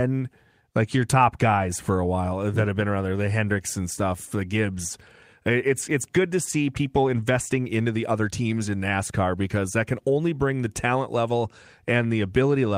than like your top guys for a while that have been around there, the Hendricks and stuff, the Gibbs. Uh, it's it's good to see people investing into the other teams in NASCAR because that can only bring the talent level and the ability